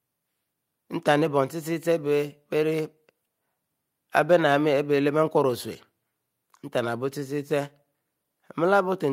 nteni bon cha char abyie be riabenanyime abyie be ri le chuwu oshje nte nabyi chechera emlabotetani